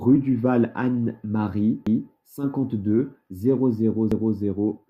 Rue du Val Anne-Marie, cinquante-deux, zéro zéro zéro